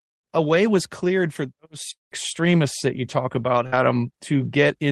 a way was cleared for those extremists that you talk about, Adam, to get